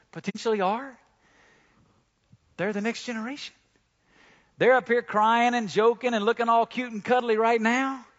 potentially are? They're the next generation. They're up here crying and joking and looking all cute and cuddly right now